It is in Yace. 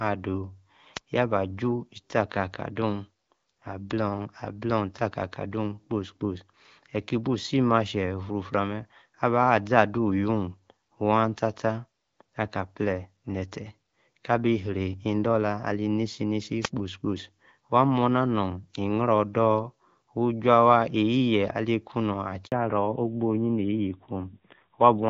aduo, yaa baa-ju, eti-akaka, aduun, ablun, eti-akaka aduun kposi-kposi, eke-buu, isi mashie, otiu-fiu, amaa, azadu-uwi-oo, wanstata aka, plee netie, kabi-rey idula, ani-nisi-nisi kposi waa, moona, nor, ki-riow dul, wuju-gwaa, eyieye, ali-kuu, atiarow, ogboyi, ne-eyiyie ikwom. waa, bua